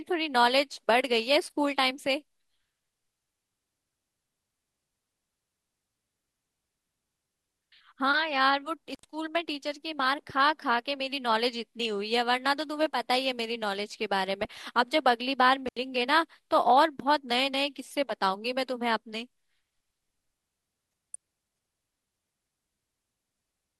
थोड़ी नॉलेज बढ़ गई है स्कूल टाइम से हाँ यार वो स्कूल में टीचर की मार खा खा के मेरी नॉलेज इतनी हुई है वरना तो तुम्हें पता ही है मेरी नॉलेज के बारे में अब जब अगली बार मिलेंगे ना तो और बहुत नए नए किस्से बताऊंगी मैं तुम्हें अपने